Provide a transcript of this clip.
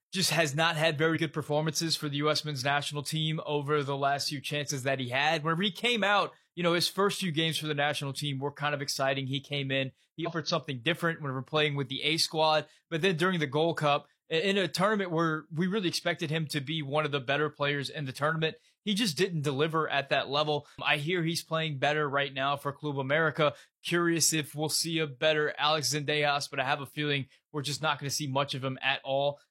just has not had very good performances for the U.S. men's national team over the last few chances that he had. Whenever he came out, you know, his first few games for the national team were kind of exciting. He came in, he offered something different when we playing with the A squad. But then during the Gold Cup, in a tournament where we really expected him to be one of the better players in the tournament. He just didn't deliver at that level. I hear he's playing better right now for Club America. Curious if we'll see a better Alex Zendejas, but I have a feeling we're just not going to see much of him at all